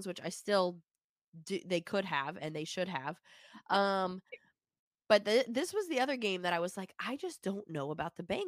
which I still do, they could have and they should have. Um, but this was the other game that I was like, I just don't know about the Bengals.